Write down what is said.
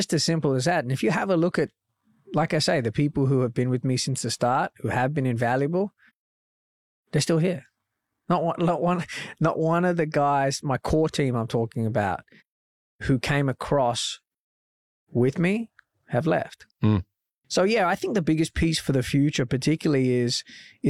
just as simple as that. And if you have a look at, like I say, the people who have been with me since the start, who have been invaluable, they're still here. Not one, not one, not one of the guys, my core team I'm talking about, who came across with me have left. Mm. So yeah, I think the biggest piece for the future, particularly, is is